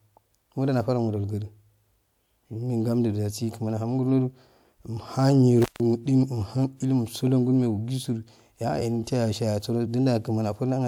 muje nafar gomo gaji mumeyel gamju jasi tsmani anamo grnodi munam nilo joil munan ilimn sojo qulmeyo josojuan enni toye sheyetsuraje jandaye kman afuron janan